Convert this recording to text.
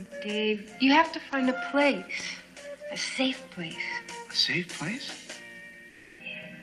Dave, you have to find a place. A safe place. A safe place?